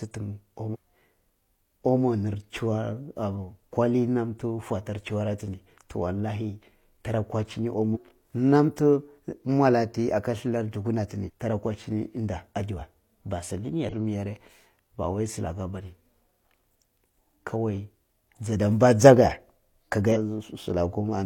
tum omo omo nir juwar nam tu kwali juwar ati nit oh wallahi tara kwachini omo namti nmwla atti aka lhillar daka na ti tara kwachini inda adi wei basilin yare, mijere ba wai silaka bane kowai jadda nba njegga ka ga ani kuma